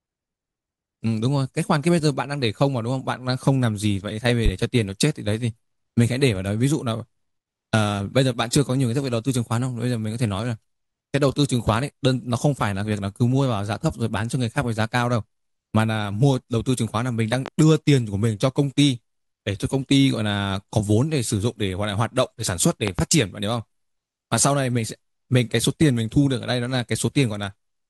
Ừ, đúng rồi cái khoản cái bây giờ bạn đang để không mà đúng không bạn đang không làm gì vậy thay vì để cho tiền nó chết thì đấy thì mình hãy để vào đấy ví dụ là ờ, bây giờ bạn chưa có nhiều kiến thức về đầu tư chứng khoán không bây giờ mình có thể nói là cái đầu tư chứng khoán ấy đơn nó không phải là việc là cứ mua vào giá thấp rồi bán cho người khác với giá cao đâu mà là mua đầu tư chứng khoán là mình đang đưa tiền của mình cho công ty để cho công ty gọi là có vốn để sử dụng để gọi là hoạt động để sản xuất để phát triển bạn hiểu không và sau này mình sẽ mình cái số tiền mình thu được ở đây đó là cái số tiền gọi là